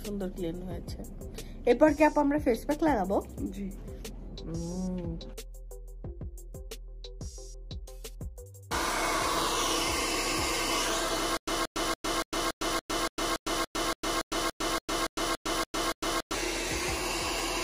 সুন্দর ক্লিন হয়েছে এরপর কি আপ আমরা ফেস প্যাক লাগাবো জি